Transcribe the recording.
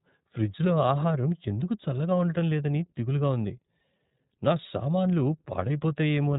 ఫ్రిజ్లో ఆహారం ఎందుకు చల్లగా ఉండటం లేదని దిగులుగా ఉంది. నా సామాన్లు పాడైపోతాయేమోనని